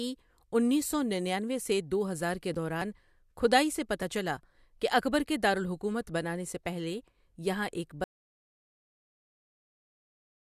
کی انیس سو ننیانوے سے دو ہزار کے دوران کھدائی سے پتہ چلا کہ اکبر کے دارالحکومت بنانے سے پہلے یہاں ایک مراکز